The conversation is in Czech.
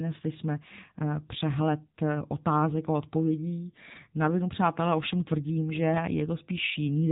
Přinesli jsme přehled otázek a odpovědí. Na rovinu přátelé ovšem tvrdím, že je to spíš jiný